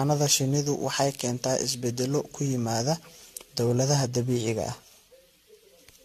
shinnidu waxay keentaa isbeddelo ku yimaada dawladaha dabiiciga ah.